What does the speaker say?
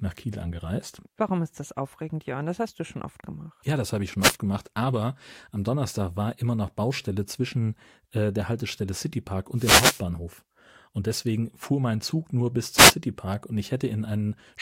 nach Kiel angereist. Warum ist das aufregend, Jörn? Das hast du schon oft gemacht. Ja, das habe ich schon oft gemacht, aber am Donnerstag war immer noch Baustelle zwischen äh, der Haltestelle City Park und dem Hauptbahnhof und deswegen fuhr mein Zug nur bis zum Citypark und ich hätte in einen